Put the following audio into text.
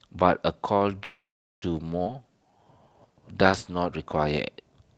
but A call do more does not require